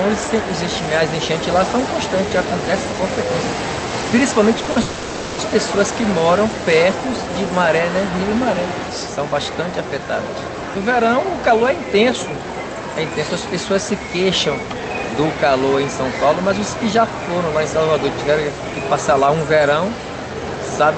os enchimentos, enchentes lá são constantes, acontecem com frequência principalmente com as pessoas que moram perto de Maré, né? Rio e Maré, são bastante afetadas. No verão o calor é intenso, é, essas pessoas se queixam do calor em São Paulo, mas os que já foram lá em Salvador, tiveram que passar lá um verão, sabe